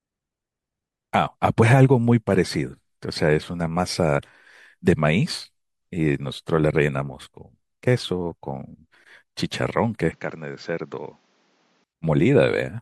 Ah, ah, pues algo muy parecido. O sea, es una masa de maíz y nosotros la rellenamos con queso, con chicharrón, que es carne de cerdo molida, ¿vea?